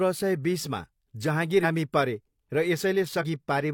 सय बिसमा, जहाँगिर बिरामी परे, र यसैले लागि